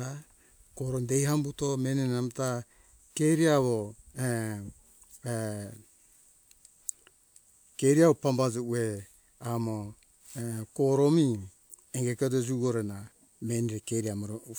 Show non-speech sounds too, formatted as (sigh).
kurumbe hambuto mene namta keriawo (hesitation) keriau pambajoe uwe amo e koroumi ange kato juorena mende keri amoro